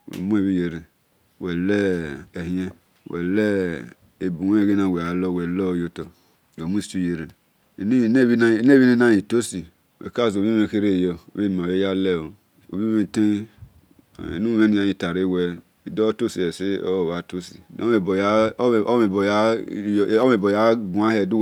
ebhi yoi eni-bhi gha tosi uwighi sazumhen yo enumheni-khiatan ra-we sotosi ese omheboya-guanhe duwe